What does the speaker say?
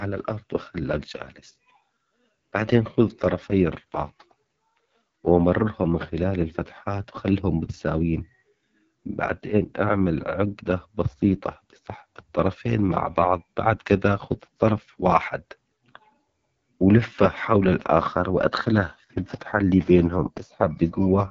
على الأرض وخلك جالس، بعدين خذ طرفي الرباط ومررهم من خلال الفتحات وخلهم متساويين، بعدين اعمل عقدة بسيطة بسحب الطرفين مع بعض بعد كدة خذ طرف واحد ولفه حول الآخر وأدخله في الفتحة اللي بينهم اسحب بقوة